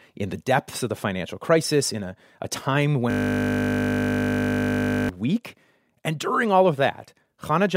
in the depths of the financial crisis, in a, a time when week. And during all of that, Chana